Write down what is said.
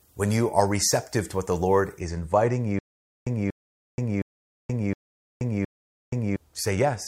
when you are receptive to what the Lord is inviting you say yes.